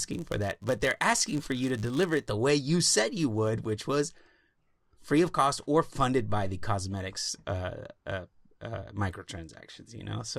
asking for that, but they're asking for you to deliver it the way you said you would, which was free of cost or funded by the cosmetics uh, uh, uh, microtransactions. You know, so